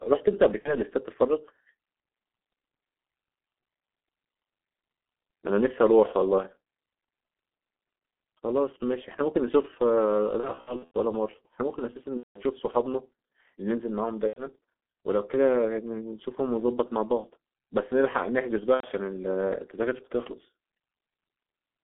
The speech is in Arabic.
رحت انت قبل لاستاد تتفرج انا نفسي اروح والله خلاص ماشي احنا ممكن نشوف آه، لا خالص ولا مرة احنا ممكن اساسا نبقى نشوف صحابنا اللي ننزل معاهم دايما ولو كده يعني نشوفهم ونظبط مع بعض بس نلحق نحجز بقى عشان ال- التذاكر بتخلص